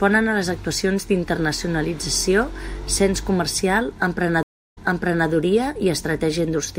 a les actuacions d'internacionalització, cens comercial, emprenedoria i estratègia industrial.